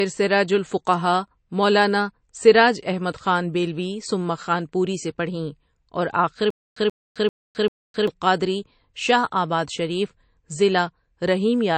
سراج الفقہا مولانا سراج احمد خان بیلوی ثم خانپوری سے پڑھیں اور آخرمیں القادری شاہ آباد شریف، ضلع رحیم یار